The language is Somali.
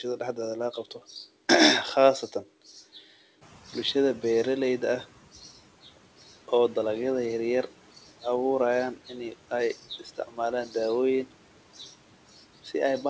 bulashada daxdedha laga qabto qasatan bulshada beera layda aah oo dalag yadha yaryar abuurayan in ay isticmalan dawoyiin si ay